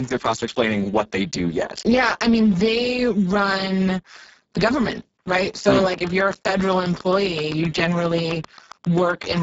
through the process of explaining what they do yet. Yeah, I mean, they run the government, right? So, mm. like, if you're a federal employee, you generally work and